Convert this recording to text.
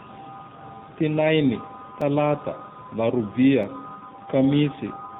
Tinainy, talata, larobia, kamisy,